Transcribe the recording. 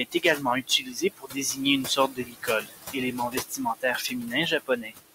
est également utilisé pour désigner une sorte de licol, élément vestimentaire féminin japonais.